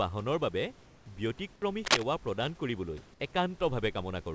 বাহনৰ বাবে ব্যতিক্ৰমী সেৱা প্ৰদান কৰিবলৈ একান্তভাৱে কাম